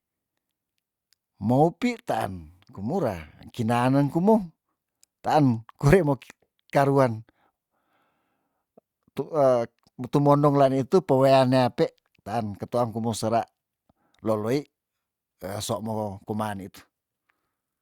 moupi taan kumura kinaen nengkumo taan kore mo ki karuan tuek mutumonong la nitu pewean ne ape taan keteang komu sera loloi eso mo kuman nitu